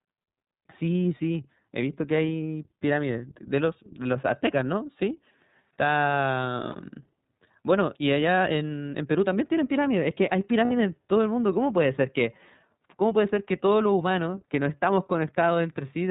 Sí, sí, he visto que hay pirámides de los, de los aztecas, ¿no? Sí. Está... Bueno, y allá en, en Perú también tienen pirámides. Es que hay pirámides en todo el mundo. ¿Cómo puede ser que, cómo puede ser que todos los humanos que no estamos conectados entre sí